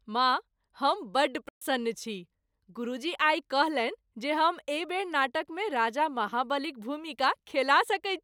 माँ, हम बड़ प्रसन्न छी, गुरुजी आइ कहलनि जे हम एहि बेर नाटकमे राजा महाबलीक भूमिका खेला सकैत